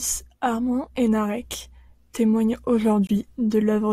Arman et Narek témoignent aujourd'hui de l'œuvre de